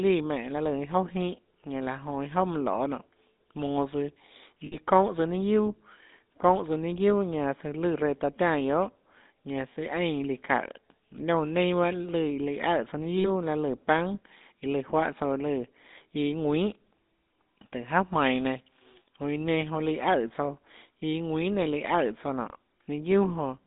líã menè laê lùã iâ jouà jínhã ñanâ laã joã iâ jouà manã loê nonê jmonå tsøã çoúnhã tsøã ninâ guiuà çoúnhã tsøã ninâ guiuà ñanã søã lùã reã taã tiánã guiohà ñanã søã eínã lùã çaùhå liónã neinâ bahâ lùã lùã aøè tsouã ninâ laê lù pan laê lùã juáhã tsouã lùã íã ðuinhà tùhå jauà jmainå nenã jonã iã nenã jonã lùã aøè tsouã íã ðuinhànenã lùã aøè tsouã nonê ninâ guiuà jonã